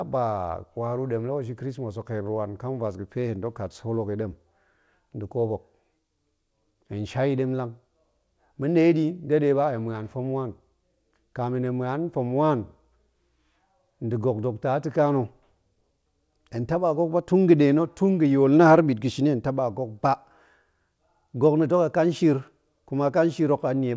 haba waru ɗem lokashi krismas hok hen rwan canvas ga̱pe hen dok kat sool hok i ɗem da̱ koop hok, hen shai i ɗem lang, ma̱n ɗe ɗi, deɗe ba hen ma̱an fom one, kamin hen ma̱an fom one, nda̱ gok dokta ta̱ ka na̱. hen taba gok ba tun ga̱ ɗe na̱. tun ga̱ yool na̱ har ɓit ga shini. hen taba gok ba. gok na̱ dok a kanshir, kuma kanshir hok a nie